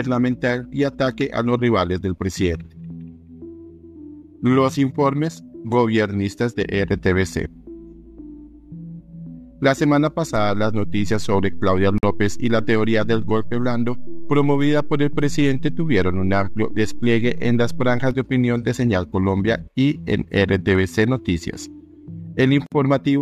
gubernamental y ataque a los rivales del presidente. Los informes gobiernistas de RTBC. La semana pasada las noticias sobre Claudia López y la teoría del golpe blando promovida por el presidente tuvieron un amplio despliegue en las franjas de opinión de Señal Colombia y en RTBC Noticias, el informativo